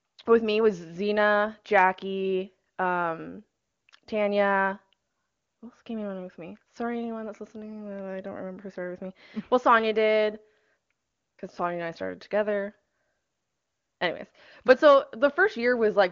with me was Zena, Jackie, um, Tanya. Who else came in with me? Sorry, anyone that's listening, I don't remember who started with me. well, Sonia did, because Sonia and I started together anyways but so the first year was like